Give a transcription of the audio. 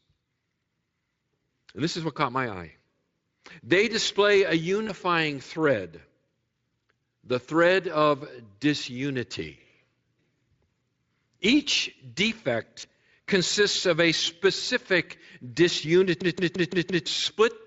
And this is what caught my eye. They display a unifying thread, the thread of disunity. Each defect consists of a specific disunity split